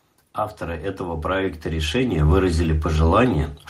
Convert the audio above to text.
Авторы этого проекта решения выразили пожелание,